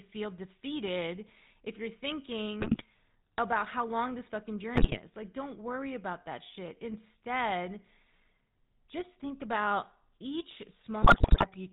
feel defeated if you're thinking about how long this fucking journey is. Like don't worry about that shit. Instead, just think about each small step you